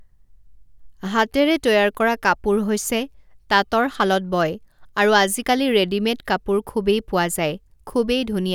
হাতেৰে তৈয়াৰ কৰা কাপোৰ হৈছে তাতৰ শালত বয়, আৰু আজিকালি ৰেডিমেড কাপোৰ খুবেই পোৱা যায়, খুবেই ধুনীয়া,